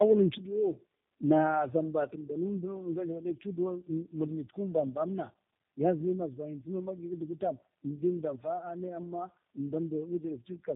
awunuci duwo na zambati emdanun wun gajlawai dakci muryit kuwun bambam na ya zine mazva yimasuno gin kidgu tam emdim emduna fa amma emdanda wujirinci kaza